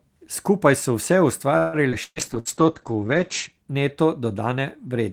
Skupaj so vse ustvarile šest odstotkov več neto dodane